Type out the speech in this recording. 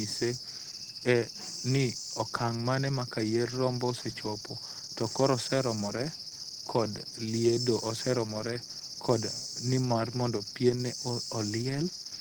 inyiese e ni ok okang' mane maka yier rombo sechopo to koro oseromore kod liedo oseromore kod nimar mondo piene oliel